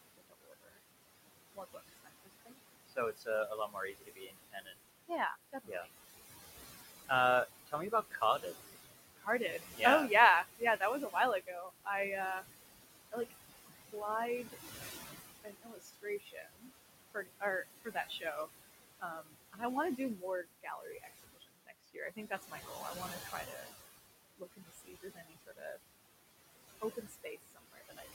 having to order more books, that kind of thing. So it's a, a lot more easy to be independent. Yeah, definitely. Yeah. Uh, tell me about Carded. Carded. Oh, yeah. Oh yeah, yeah. That was a while ago. I uh, I like applied an illustration for or for that show. Um, and I want to do more gallery exhibitions next year. I think that's my goal. I want to try to looking to see if there's any sort of open space somewhere that I can